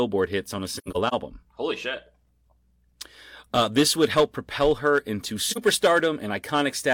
Billboard hits on a single album. Holy shit. Uh, this would help propel her into superstardom and iconic